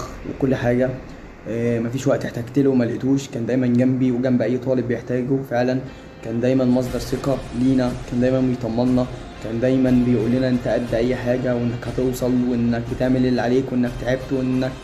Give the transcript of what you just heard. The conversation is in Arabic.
وكل حاجه إيه مفيش وقت احتجت له وما لقيتوش كان دايما جنبي وجنب اي طالب بيحتاجه فعلا كان دايما مصدر ثقه لينا كان دايما بيطمنا كان دايما بيقول لنا انت قد اي حاجه وانك هتوصل وانك بتعمل اللي عليك وانك تعبت وانك